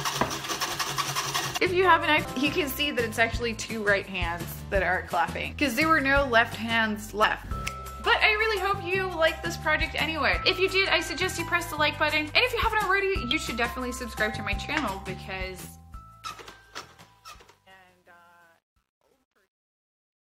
If you have an eye you can see that it's actually two right hands that are clapping because there were no left hands left. But I really hope you liked this project anyway. If you did, I suggest you press the like button. And if you haven't already, you should definitely subscribe to my channel because... And, uh, old person's hands.